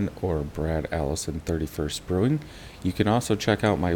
or Brad Allison 31st Brewing. You can also check out my